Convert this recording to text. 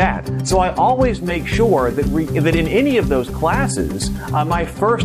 that. So I always make sure that, that in any of those those classes, uh, my first